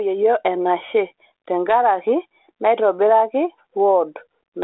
yeyio enashe tenkaraki neitobiraki wod